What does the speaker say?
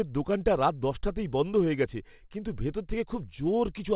দোকানটা রাত দশটাতেই বন্ধ হয়ে গেছে, কিন্তু ভেতর থেকে খুব জোর কিছু